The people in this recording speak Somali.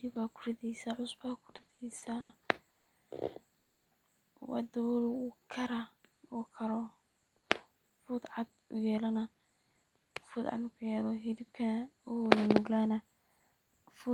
hilib aa ku rideysaa, cusba aa ku rideysaa waa dawooli ,wuu karaa ,markuu karo ,fuud cad uu yelanaa ,fuud cad markuu yeesho hilibka wuu nunuglanaa fuud